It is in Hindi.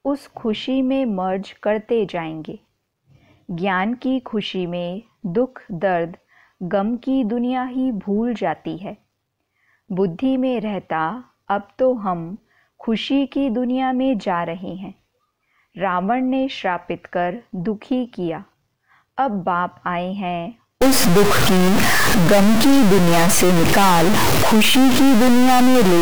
उस खुशी में मर्ज करते जाएंगे ज्ञान की खुशी में दुख दर्द गम की दुनिया ही भूल जाती है बुद्धि में रहता अब तो हम खुशी की दुनिया में जा रहे हैं रावण ने श्रापित कर दुखी किया अब बाप आए हैं उस दुख की गम की दुनिया से निकाल खुशी की दुनिया में ले